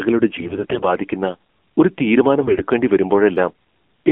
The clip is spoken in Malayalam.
ആളുകളുടെ ജീവിതത്തെ ബാധിക്കുന്ന ഒരു തീരുമാനം എടുക്കേണ്ടിവരുമ്പോഴെല്ലാം